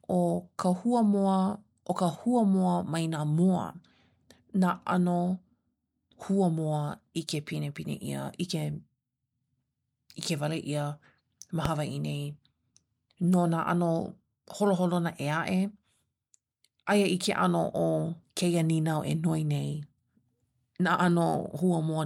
ʻo ka huamoa ʻo ka hua moa mai nā moa nā ʻano huamoa ʻike pinepine ʻia, ʻike ʻike wale ʻia ma hawaiʻi nei. no nā ʻano holoholona ʻē aʻe? aia i ke ʻano o kēia nīnau e noi nei nā ʻano hua moa